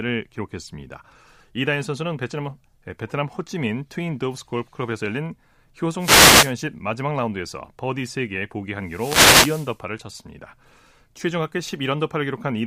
기록했습니다. 이다연 선수는 베트남, 예, 베트남 호찌민 트윈 도브스 골프 클럽에서 열린 효송 챔피언십 마지막 라운드에서 버디 3개 보기 한개로 2연더파를 쳤습니다. 최종 합계 11언더파를 기록한